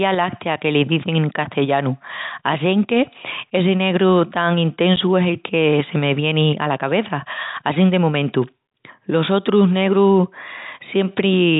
Vía Láctea que l'izin en castillanu. Assinque essi negru tan intesu es el que se me vieni ala cabeça assín de momentu. Los sotrus negrus siempri